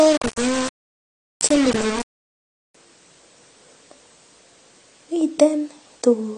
chekokoyaak chemile biik, miten tuguk